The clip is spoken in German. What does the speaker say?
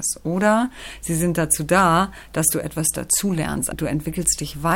oder sie sind dazu da, dass du etwas dazulernst. Du entwickelst dich